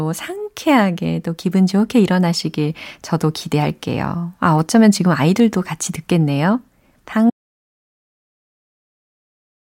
상 상쾌하게 또 기분 좋게 일어나시길 저도 기대할게요. 아, 어쩌면 지금 아이들도 같이 듣겠네요.